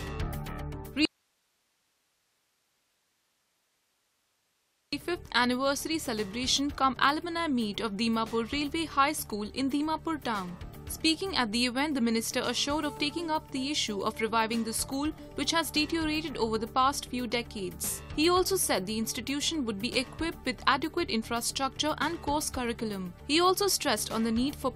65th anniversary celebration come alumni meet of Dimapur Railway High School in Dimapur town. Speaking at the event, the minister assured of taking up the issue of reviving the school, which has deteriorated over the past few decades. He also said the institution would be equipped with adequate infrastructure and course curriculum. He also stressed on the need for